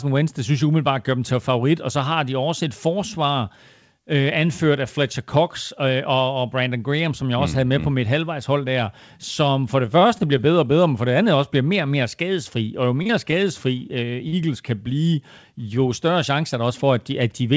Wentz, det synes jeg umiddelbart gør dem til favorit, og så har de også et forsvar, øh, anført af Fletcher Cox øh, og, og Brandon Graham, som jeg også mm, havde med mm-hmm. på mit halvvejshold der, som for det første bliver bedre og bedre, men for det andet også bliver mere og mere skadesfri. Og jo mere skadesfri øh, Eagles kan blive, jo større chance er der også for, at de, at de